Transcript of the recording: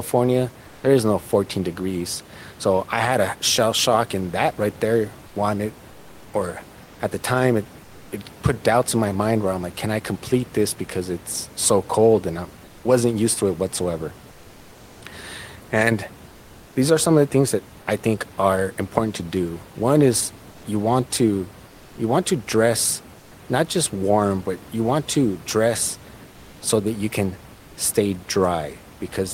california there is no 14 degrees so i had a shell shock in that right there wanted or at the time it it put doubts in my mind where i'm like can i complete this because it's so cold and i wasn't used to it whatsoever and these are some of the things that i think are important to do one is you want to you want to dress not just warm, but you want to dress so that you can stay dry because